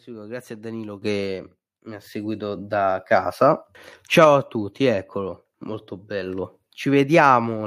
seguito, grazie a Danilo che mi ha seguito da casa. Ciao a tutti, eccolo, molto bello. Ci vediamo